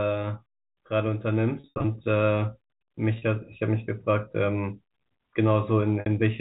äh, gerade unternimmst und äh, mich hat, ich habe mich gefragt, ähm, genau so in, in welche